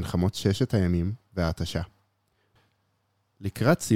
במלחמות ששת הימים וההתשה. לקראת סיום